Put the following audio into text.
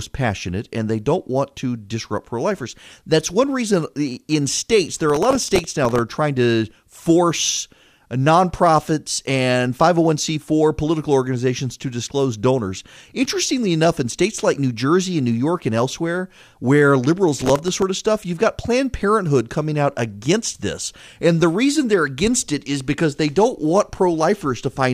passionate and they don't want to disrupt pro lifers. That's one reason in states, there are a lot of states now that are trying to force nonprofits and 501c4 political organizations to disclose donors. Interestingly enough, in states like New Jersey and New York and elsewhere, where liberals love this sort of stuff, you've got Planned Parenthood coming out against this. And the reason they're against it is because they don't want pro lifers to find